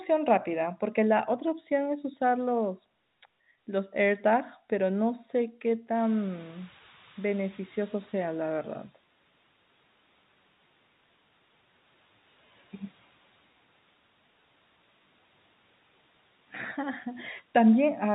opción rápida porque la otra opción es usarlos los AirTag, pero no sé qué tan beneficioso sea, la verdad. También, ah,